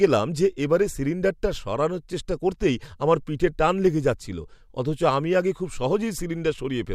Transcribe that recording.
গেলাম যে এবারে সিলিণ্ডারটা সরানোর চেষ্টা করতেই আমার পিঠে টান লেগে যাচ্ছিল, অথচ আমি আগে খুব সহজেই সিলিণ্ডার সরিয়ে